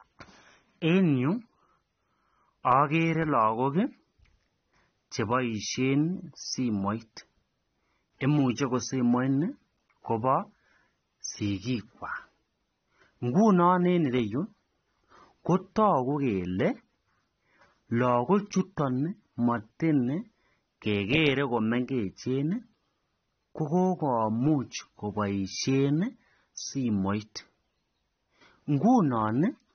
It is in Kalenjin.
En yu akerei lakok cheboishen simoit ako imuche simoini kobo sikik kwaak ngunoon in ire yu kotaku kole lakok Chu matiny komengech kokomuch koboishen simoit ngunoon iih